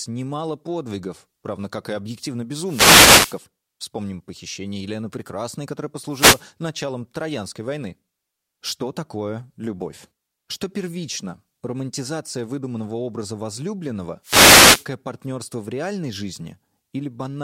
немало подвигов, равно как и объективно безумных поступков. Вспомним похищение Елены Прекрасной, которое послужило началом Троянской войны. Что такое любовь? Что первично? Романтизация выдуманного образа возлюбленного? Крепкое партнерство в реальной жизни? Или банальная